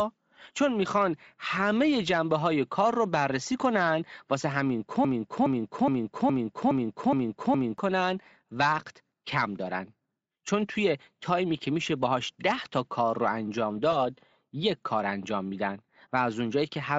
چون میخوان همه جنبه های کار رو بررسی کنن واسه همین کن میکنن وقت کم دارن چون توی تایمی که میشه باهاش ده تا کار رو انجام داد یک کار انجام میدن و از اونجایی که هر